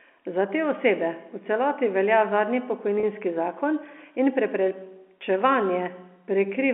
Za te osebe v celoti velja zadnji pokojninski zakon in preprečevanje prekrivanja